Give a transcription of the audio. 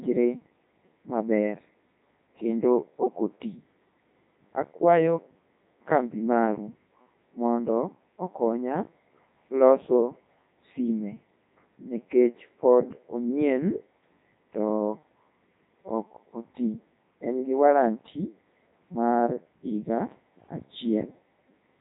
winjre maber kendo ok oti akwayo kambi maru mondo okonya loso sime nikech pod onyien to ok otii en gi warranty mar higa achiel